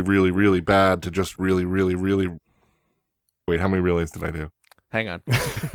really, really bad to just really, really, really. Wait, how many relays did I do? Hang on. did